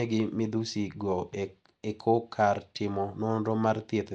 gi midhusi go eko kar timo nonro mar thieth